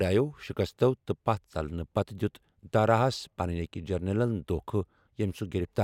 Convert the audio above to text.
لڑایو ، شکستو تہٕ پتھ ژلنہٕ پتہٕ ، دِیوٗت داراہس پنٕنہِ اكہِ جرنیلن دوكھہٕ ، ییمہِ سوٗ گِرِفتار